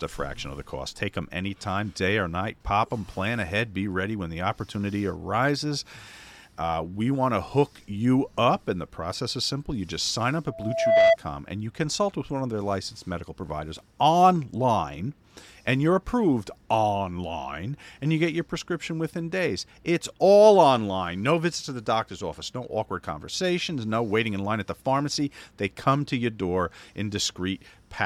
a fraction of the cost. Take them anytime, day or night. Pop them, plan ahead, be ready when the opportunity arises. Uh, we want to hook you up, and the process is simple. You just sign up at bluechew.com and you consult with one of their licensed medical providers online and you're approved online and you get your prescription within days. It's all online. No visits to the doctor's office, no awkward conversations, no waiting in line at the pharmacy. They come to your door in discreet